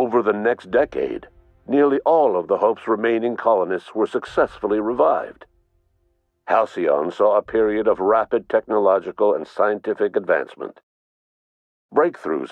Over the next decade, nearly all of the Hope's remaining colonists were successfully revived, Halcyon saw a period of rapid technological and scientific advancement. Breakthroughs